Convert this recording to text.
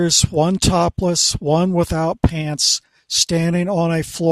one topless one without pants standing on a floor